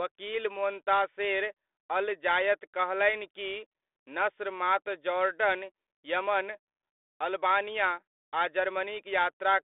वकील Montaser al Zayat कहलनि कि नस्र मात्र जॉर्डन, यमन, अल्बानिया आ जर्मनीक यात्रा